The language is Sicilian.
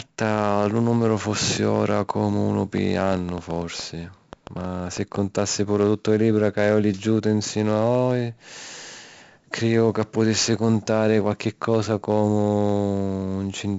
carta, lu nùmiru fussi ora comu unu pi annu, forsi. Ma si cuntassi puru tutti li libbra ca haju liggiutu nsinu a oji, crìu ca putissi cuntari qualchi cosa comu un